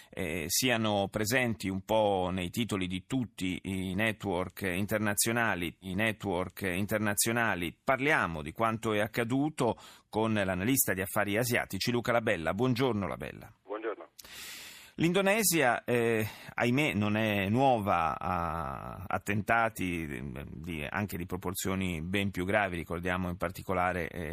eh, siano presenti un po' nei titoli di tutti i network internazionali. Parliamo di quanto è accaduto con l'analista di affari asiatici Luca Labella. Buongiorno Labella. L'Indonesia, eh, ahimè, non è nuova a attentati di, anche di proporzioni ben più gravi, ricordiamo in particolare eh,